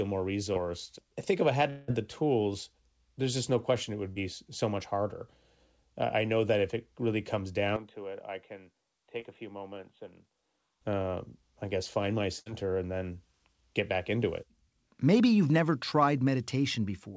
more resourced. I think if I hadn't had the tools there's just no question it would be so much harder. I know that if it really comes down to it, I can take a few moments and uh, I guess find my center and then get back into it. Maybe you've never tried meditation before.